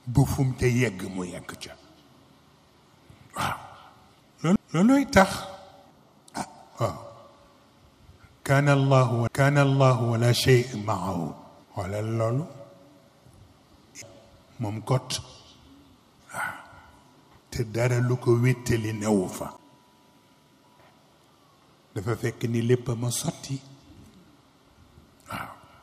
بفوم تيغ مو يكجا آه. لولوي تاخ آه. آه. كان الله ولا شيء معه ولا لولو ممكوت تدار لوكو ويتلي نوفا دفا فك ني ليبا ما سوتي واه